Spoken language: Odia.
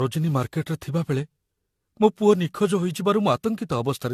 ସରୋଜିନୀ ମାର୍କେଟରେ ଥିବାବେଳେ, ମୋ ପୁଅ ନିଖୋଜ ହୋଇଯିବାରୁ ମୁଁ ଆତଙ୍କିତ ଅବସ୍ଥାରେ